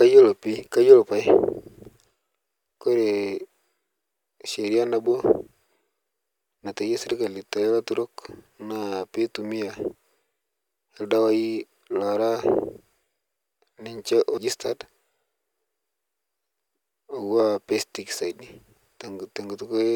kaiyeloo pii kaiyeloo paiye, kore sheria naboo naiteyia sirkali te larturok naa pee itumia ldewai loara ninchee registered ouwaa pesticides te nkuut